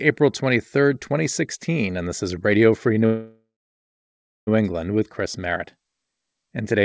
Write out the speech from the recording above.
April 23rd, 2016, and this is Radio Free New England with Chris Merritt. In today's